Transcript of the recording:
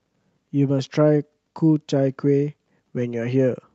you must try Ku Chai Kuih when you are here